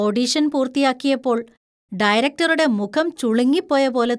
audition പൂർത്തിയാക്കിയപ്പോൾ ഡയറക്റ്ററുടെ മുഖം ചുളുങ്ങിപ്പോയ പോലെ